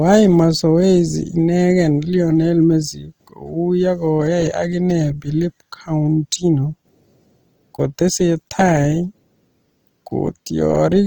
Koai mazoei inegee Lionel Messi kou yekoyai agine Philippe Coutinho ,kotesetai kotiorik